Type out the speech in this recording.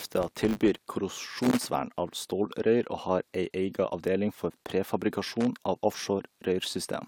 Bedrifta tilbyr korrosjonsvern av stålrøyr, og har ei eiga avdeling for prefabrikasjon av offshore røyrsystem.